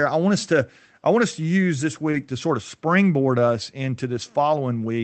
I want us to I want us to use this week to sort of springboard us into this following week,